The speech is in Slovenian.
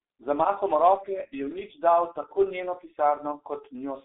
Z zamahom roke je v nič dal tako njeno pisarno kot njo